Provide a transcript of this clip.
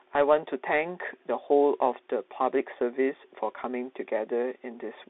I want to thank the whole of the Public Service for coming together in this